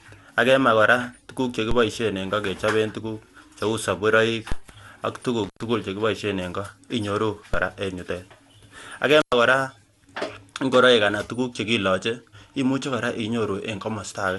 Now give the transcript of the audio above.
ak yemach kora tukuk chekiboisien eng kot kechoben tukuk cheu soburoik ak tukuk tukul chekiboisyen en ko inyoru kora eng yutet ak yemach kora ngoroik anan tukuk chekiloche imuche kora inyoru en komosta ake